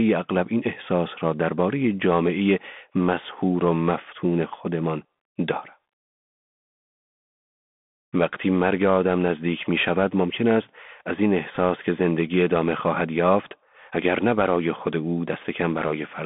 اغلب این احساس را درباره جامعه مسهور و مفتون خودمان دارم. وقتی مرگ آدم نزدیک می شود ممکن است از این احساس که زندگی ادامه خواهد یافت اگر نه برای خود او دست کم برای